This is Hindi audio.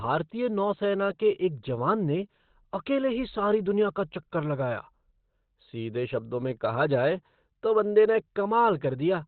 भारतीय नौसेना के एक जवान ने अकेले ही सारी दुनिया का चक्कर लगाया। सीधे शब्दों में कहा जाए तो बंदे ने कमाल कर दिया!